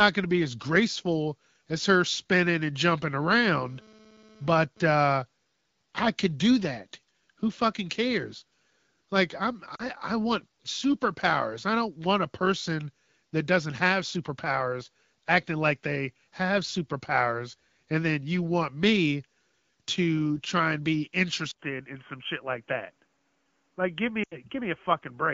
not going to be as graceful as her spinning and jumping around, but uh, I could do that. Who fucking cares? Like I'm, I, I want superpowers. I don't want a person that doesn't have superpowers acting like they have superpowers, and then you want me to try and be interested in some shit like that. Like give me give me a fucking break.